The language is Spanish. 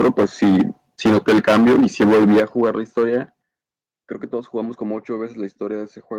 pues sí, sí noté el cambio y sí volví a jugar la historia. Creo que todos jugamos como ocho veces la historia de ese